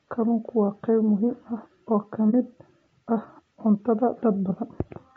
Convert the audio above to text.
Kalluunku waa qayb muhiim ah oo ka mid ah cuntada dad badan.